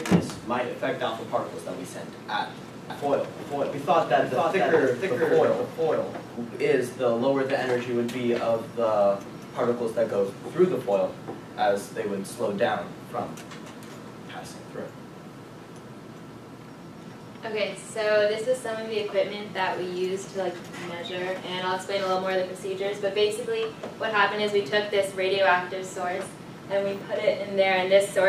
thickness might affect alpha particles that we send at the foil. We thought that the thicker the foil is, the lower the energy would be of the particles that go through the foil as they would slow down from passing through. Okay, so this is some of the equipment that we use to like measure, and I'll explain a little more of the procedures, but basically what happened is we took this radioactive source and we put it in there, and this source